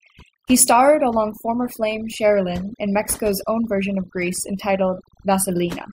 He starred along former flame Sherlyn in Mexico's own version of Grease entitled "Vaselina".